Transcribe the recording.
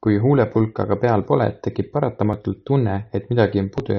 Kui huulepulka aga peal pole, tekib paratamatult tunne, et midagi on puudu